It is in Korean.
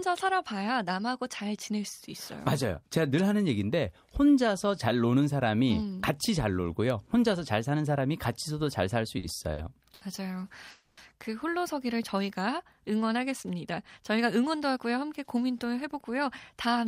살아봐야 남하고 잘 지낼 수 있어요. 맞아요. 제가 늘 하는 얘기인데 혼자서 잘 노는 사람이 음. 같이 잘 놀고요. 혼자서 잘 사는 사람이 같이서도 잘 살 수 있어요. 맞아요. 그 홀로서기를 저희가 응원하겠습니다. 저희가 응원도 하고요. 함께 고민도 해보고요. 다